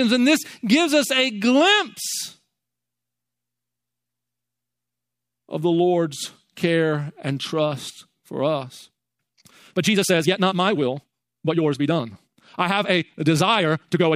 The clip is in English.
and this gives us a glimpse of the Lord's care and trust for us. But Jesus says, Yet not my will, but yours be done. I have a desire to go a